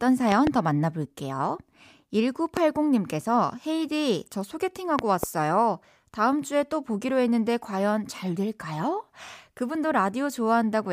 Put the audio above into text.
사연 더 만나볼게요. 1980님께서 헤이디 저 소개팅하고 왔어요. 다음 주에 또 보기로 했는데 과연 잘 될까요? 그분도 라디오 좋아한다고